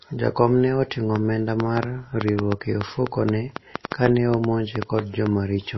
jakom ne oting'o omenda mar riwruok e ofuku ne kane omonje kod jomaricho